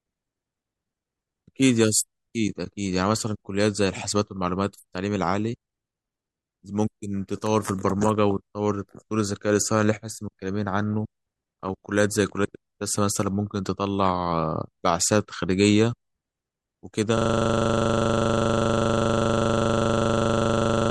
اكيد يا اسطى اكيد اكيد يعني مثلا كليات زي الحاسبات والمعلومات في التعليم العالي ممكن تطور في البرمجه وتطور في تطوير الذكاء الاصطناعي اللي احنا لسه متكلمين عنه او كليات زي كليات الهندسه مثلا ممكن تطلع آه، بعثات خارجيه وكده الأطفال